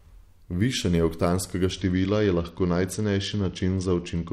Višanje oktanskega števila je lahko najcenejši način za